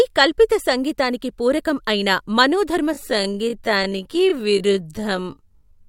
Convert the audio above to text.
కల్పిత సంగీతానికి పూరకం అయిన మనోధర్మ సంగీతానికి విరుద్ధం.